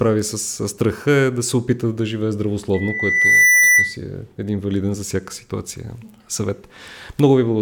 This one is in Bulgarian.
справи с страха е да се опита да живее здравословно, което всъщност е един валиден за всяка ситуация съвет. Много ви благодаря.